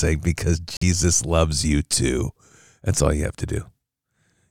say, because Jesus loves you too. That's all you have to do.